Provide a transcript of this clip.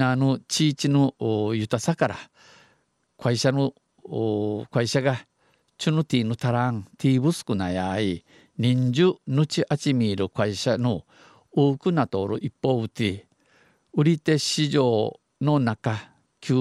なの地域の豊さから会社の会社がチュヌティのタランティーブスクなやい忍住ぬちあちみる会社の多くなとる一方うて売り手市場の中求